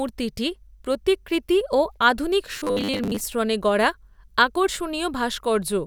মূর্তিটি প্রতিকৃতি, ও আধুনিক শৈলীর মিশ্রণে গড়া, আকর্ষণীয় ভাস্কর্য